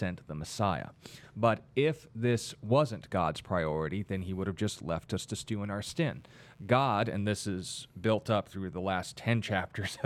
sent the Messiah. But if this wasn't God's priority, then he would have just left us to stew in our sin. God, and this is built up through the last 10 chapters